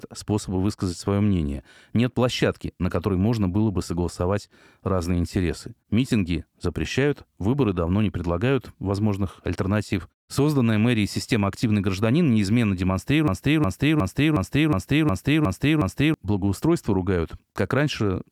способа высказать свое мнение. Нет площадки, на которой можно было бы согласовать разные интересы. Митинги запрещают, выборы давно не предлагают возможных альтернатив. Созданная мэрией система «Активный гражданин» неизменно демонстрирует, благоустройство ругают, как раньше